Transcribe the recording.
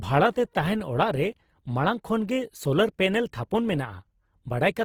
ᱵᱷᱟᱲᱟ ᱛᱮ ᱛᱟᱦᱮᱱ ᱚᱲᱟᱜ ᱨᱮ ᱢᱟᱲᱟᱝ ᱠᱷᱚᱱ ᱜᱮ ᱥᱳᱞᱟᱨ ᱯᱮᱱᱮᱞ ᱛᱷᱟᱯᱚᱱ ᱢᱮᱱᱟᱜᱼᱟ ᱵᱟᱲᱟᱭ